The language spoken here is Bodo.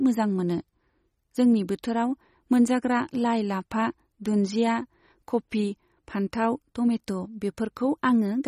मोजां मोनो। जोंनि बोथोराव मोनजाग्रा लाइ लाफा, दुनजिया, खफि, फान्थाव, टमेट' बेफोरखौ आङो